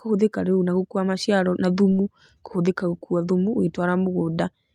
kũhũthĩka rĩu gũkua maciaro na thumu, kũhũthĩka gũkua thumu ũgĩtwara mũgũnda,